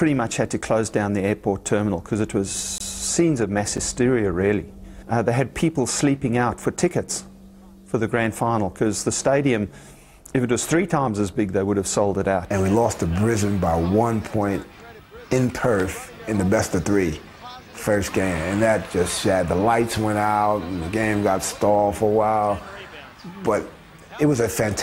pretty much had to close down the airport terminal because it was scenes of mass hysteria, really. Uh, they had people sleeping out for tickets for the grand final because the stadium, if it was three times as big, they would have sold it out. And we lost to Brisbane by one point in Perth in the best of three first game. And that just shattered. The lights went out and the game got stalled for a while. But it was a fantastic